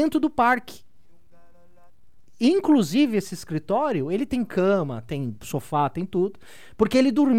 do parque. Inclusive esse escritório, ele tem cama, tem sofá, tem tudo, porque ele dormia